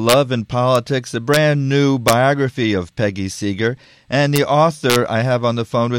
Love, and Politics, a brand new biography of Peggy Seeger. And the author I have on the phone with